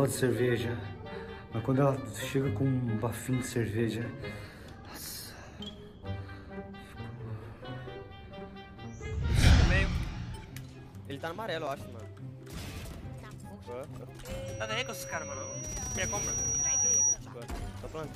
de cerveja. Mas quando ela chega com um bafinho de cerveja. Nossa. Ele tá amarelo, eu acho, mano. Tá daí com esses caras, mano. Minha compra. Tá plantando.